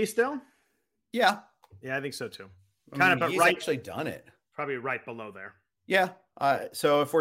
still. Yeah, yeah, I think so too. Kind I mean, of, but right, actually done it. Probably right below there. Yeah. Uh, so if we're